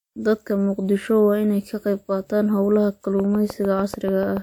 Dadka Mogadishu waa in ay ka qayb qaataan hawlaha kalluumaysiga casriga ah.